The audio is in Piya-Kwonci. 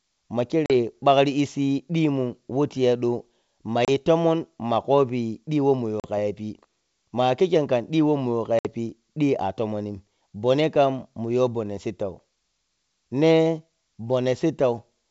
ma kyereh bagri issi ɗimun who tiya ɗoh mayi tomon ma kwoi diwo mun yow kha yapi ma’a khikkyeiyim kam ɗiwo mun yow khayapi diyi a tomonim, bonneh kam mun yow bonneh sittau neh bonneh sittau,